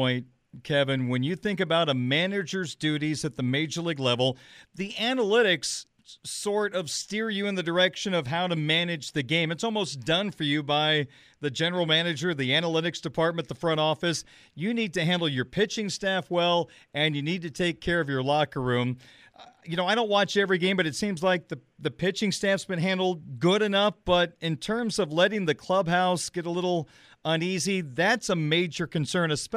Kevin, when you think about a manager's duties at the major league level, the analytics sort of steer you in the direction of how to manage the game. It's almost done for you by the general manager, the analytics department, the front office. You need to handle your pitching staff well, and you need to take care of your locker room you know, I don't watch every game, but it seems like the the pitching staff's been handled good enough. But in terms of letting the clubhouse get a little uneasy, that's a major concern, especially